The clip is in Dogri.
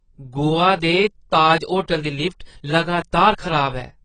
गोवा दे ताज होटलै दी लिफ्ट लगातार खराब ऐ।